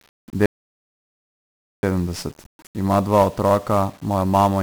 sedemdeset, ima dva otroka, mojo mamo